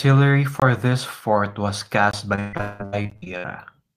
artillery for this fort was cast by Panday Pira.